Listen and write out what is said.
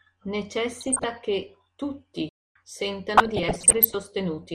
Necessita che "tutti" sentano di essere sostenuti.